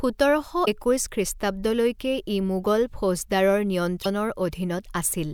সোতৰশ একৈছ খ্ৰীষ্টাব্দলৈকে ই মোগল ফৌজদাৰৰ নিয়ন্ত্ৰণৰ অধীনত আছিল।